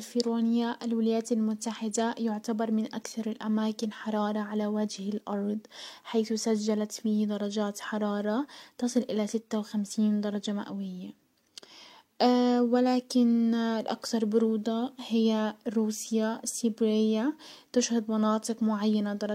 كالفيرونية، الولايات المتحدة، يعتبر من اكثر الاماكن حرارة على وجه الارض، حيث سجلت فيه درجات حرارة تصل الى ستة وخمسين درجة مئوية، ولكن الاكثر برودة هي روسيا، سيبراية، تشهد مناطق معينة